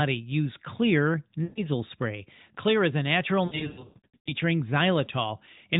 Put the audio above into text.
use Xlear Nasal Spray. Xlear is a natural nasal spray featuring xylitol, an